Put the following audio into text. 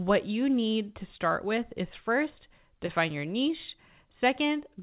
What you need to start with is first define your niche Second,